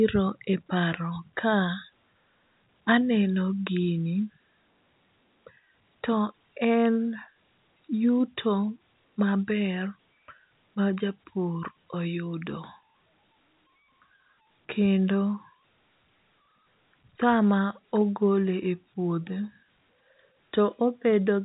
biro e paro ka aneno gini to en yuto maber majapur oyudo kendo sama ogole e puodho to obedo